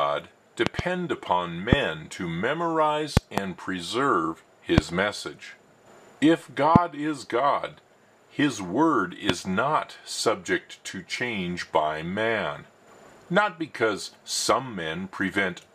God depend upon men to memorize and preserve his message. If God is God, his word is not subject to change by man. Not because some men prevent